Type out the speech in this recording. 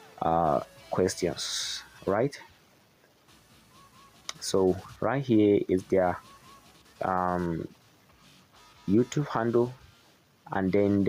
uh, questions right so right here is their um, youtube handle and then the